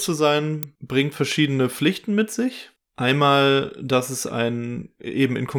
zu sein, bringt verschiedene Pflichten mit sich. Einmal, dass es ein, eben in